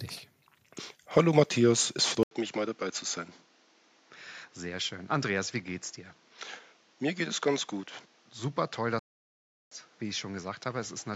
dich. Hallo Matthias, es freut mich mal dabei zu sein. Sehr schön. Andreas, wie geht's dir? Mir geht es ganz gut super toll, dass bist. Wie ich schon gesagt habe, es ist